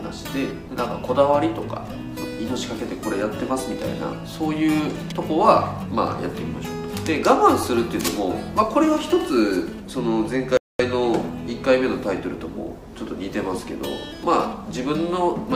うなしででなんかこだわりとか命かけてこれやってますみたいなそういうとこはまあやってみましょうで我慢するっていうのも、まあ、これは一つその前回の1回目のタイトルともちょっと似てますけどまあ自分の、ま